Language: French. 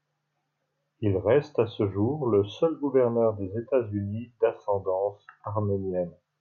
Il reste à ce jour le seul gouverneur des États-Unis d'ascendance arménienne.